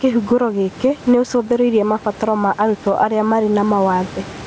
kĩhũngĩro gĩkĩ nĩ ũcũthĩrĩirie mabataro ma arutwo arĩa marĩ na mawathe